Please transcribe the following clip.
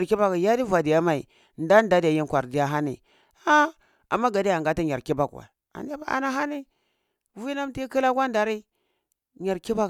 bibaku yadi vua diya mai nda nda dai yi kwar diga hana, ha amma gadiya ngati yar kibaku wə an diya pur an hani vi nam tiyi kil kwandari yara kibaku